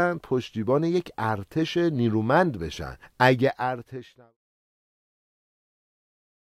پشتیبان یک ارتش نیرومند بشن اگه ارتش نباشه شاه نیست و اگر